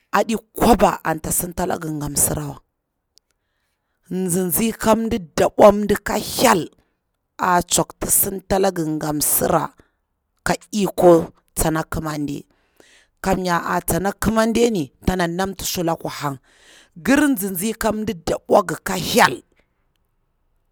adi kwaba anta sintalanga nga msira wa, nzi nzi ka mda dabwang ka hyel